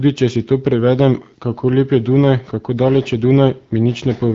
Tudi če si to prevedem, kako lep je Dunaj, kako daleč je Dunaj, mi nič ne